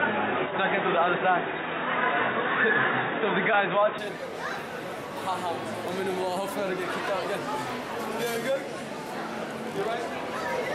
snuck into the other side. so the guy's watching. Haha, I'm in the mall. Hopefully I don't get kicked out again. Yeah, you good? You right?